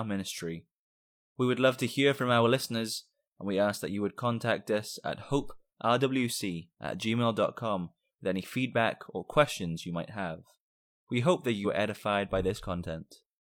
Ministry. We would love to hear from our listeners, and we ask that you would contact us at hoperwc at gmail.com with any feedback or questions you might have. We hope that you were edified by this content.